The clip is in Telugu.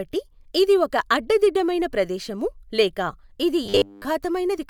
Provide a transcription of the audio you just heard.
ఇది ఒక అడ్డదిడ్డమైన ప్రదేశము లేక ఇది ఏకఘాతమైనది